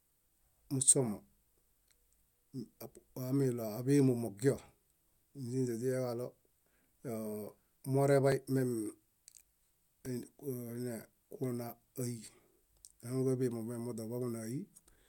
nimuśomo, amilo áḃemo mogio, inze źiyekalo, muoreḃai mimi oone áyi, ahaŋuġaḃelo moźamola